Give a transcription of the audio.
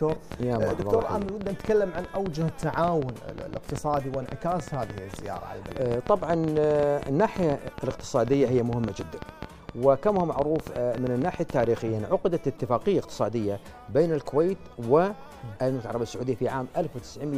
يا دكتور انا ودنا نتكلم عن اوجه التعاون الاقتصادي وانعكاس هذه الزياره على البلد آه، طبعا آه، الناحيه الاقتصاديه هي مهمه جدا وكما هو معروف آه، من الناحية التاريخية عقدت اتفاقية اقتصادية بين الكويت والمملكة العربية السعودية في عام